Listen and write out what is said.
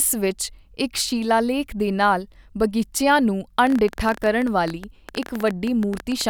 ਇਸ ਵਿੱਚ ਇੱਕ ਸ਼ਿਲਾਲੇਖ ਦੇ ਨਾਲ ਬਗੀਚਿਆਂ ਨੂੰ ਅਣਡਿੱਠਾ ਕਰਨ ਵਾਲੀ ਇੱਕ ਵੱਡੀ ਮੂਰਤੀ